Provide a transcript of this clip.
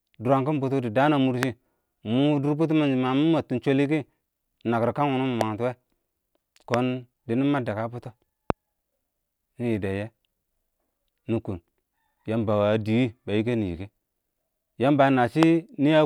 dʊrəngkɪm ɪng bʊtɔdɪ dəən ə mʊrshɪ, ɪng mɔ dɪ dʊr bʊtɪmɪn shɪ mə, ɪng məttɪn shwɛlɪ kɪ, ɪng nəkɪr kənmə wɪɪ məghəntʊwɛ kɔɔn bɪnɪ məddəkə ə bʊtɔ nɪ yɪdɛyɛ, nɪ kʊn yəmbə wɔ ə dɪ wɪɪ bə yɪkɛnɪ yɪkɛnɪ yɪkɛ, Yəmbə ə nəə shɪ, nashɪ nɪ ə